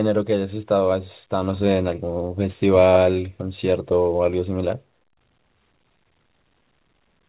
género que hayas estado, has estado, no sé, en algún festival, concierto o algo similar.